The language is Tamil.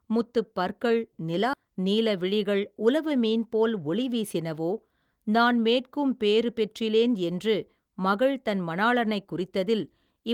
முத்துப் பற்கள் நிலா நீல விழிகள் உலவு மீன்போல் ஒளி வீசினவோ நான்மேட்கும் பேறு பெற்றிலேன் என்று மகள்தன் மணாளனைக் குறித்ததில்